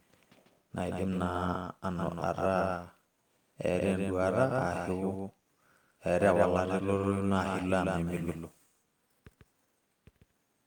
naleng',naidim naa ataa eeta eduata ashu eeta ewalata elototo ino ashu ilo enaa milo.